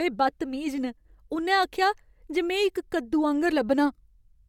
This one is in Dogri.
बदतमीज न। उ'न्नै आखेआ जे में इक कद्दू आंह्गर लब्भनां।